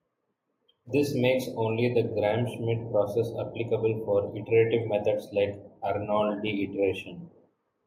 This makes only the Gram-Schmidt process applicable for iterative methods like the Arnoldi iteration.